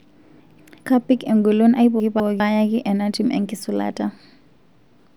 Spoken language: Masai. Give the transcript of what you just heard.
'Kapik engolon ai poki payaki enatim enkisulata.